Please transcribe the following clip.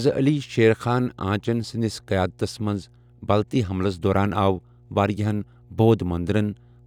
علی شیر خان آنٛچن سٕنٛدِس قیادتس منٛز بلتی حملس دوران آو واریاہن بودھ منٛدرن